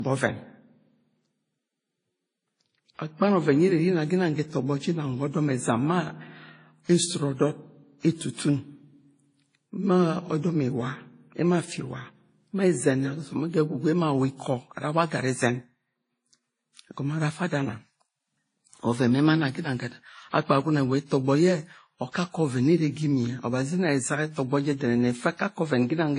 ọven akpan ọvẹn yẹ ire wa ọdọm ẹzam ma esut-ọdọd ma ẹzen osọm ga ẹgwugwu emo awa ikọ arawa agara ẹzẹn agọmọ ara afa adana wa ọvẹn yẹ emo ana ginang Agbagwune wa ẹtọgbọ yẹ akakọ ọvẹn ere ga imiẹ ọbazi ina ezaga ẹtọgbọ jẹ dẹnẹnẹ efẹ akakẹ ọvẹn ginang ga